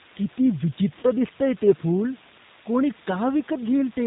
किती विचित्र दिसतंय ते फूल. कोणी का विकत घेईल ते?